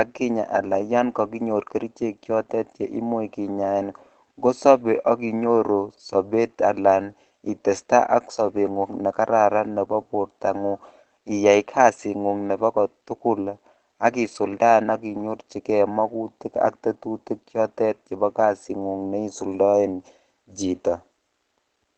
kakinya alaa yoon kokinyor kerichek chotet cheimuch kinyaen kosobe ak inyoru sobet alaan itesta ak sobengung nekararan nebo bortang'ung iyai kasingung nebo kotukul ak isuldaen ak inyorchike makutik ak tetutik chotet nebo kasing'ung neisuldoen chito.